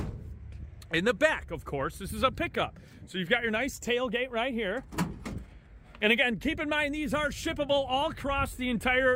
in the back, of course. This is a pickup. So you've got your nice tailgate right here. And again, keep in mind, these are shippable all across the entire